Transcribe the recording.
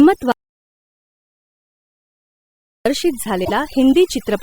हिम्मतवाला प्रदर्शित झालेला हिंदी चित्रपट